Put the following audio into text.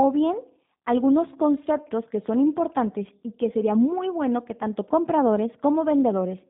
o bien algunos conceptos que son importantes y que sería muy bueno que tanto compradores como vendedores